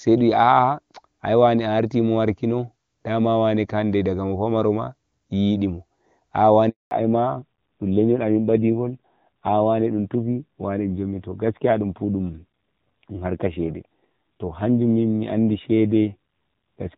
Sai dun yi aa wane artimo warki dama wane kam andi mo daga mo pamaroma yidimo ai wane ma ɗum leyol amin ɓadigol ah wane ɗun tufi wane ɗun jomi minkam ɗum to ɗum harka shede toh hamjum ah andi shede gaskiya